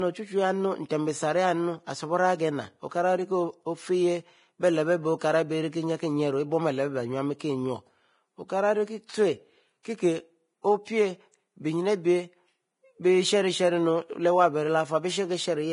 yehnu nfah biesarieh hieh yeh bielep biefieh, olnara ori-ori ko fieh bielap ibie kie ynek ynd |bunm bielap ari bie byennu abie kiyur, okara ute kiekieh-opie beynn wubie ley fieh bieshi kiisheu leh wubie